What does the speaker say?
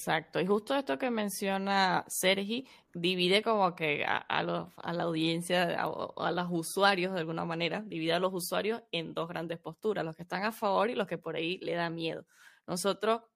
Exacto, y justo esto que menciona Sergi, divide como que a, la audiencia, a, a, los usuarios de alguna manera, divide a los usuarios en dos grandes posturas, los que están a favor y los que por ahí le da miedo. Nosotros